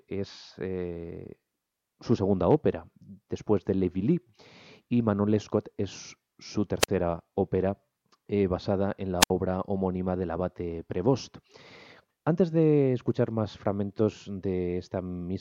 es eh, su segunda ópera, después de Le y Manon Lescaut es su tercera ópera basada en la obra homónima del abate Prevost. Antes de escuchar más fragmentos de esta misa